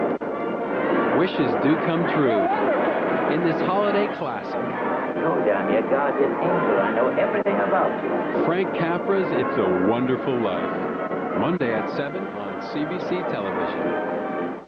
wishes do come true in this holiday classic. Oh, damn you're God's angel. I know everything about you. Frank Capra's It's a Wonderful Life. Monday at 7 on CBC Television.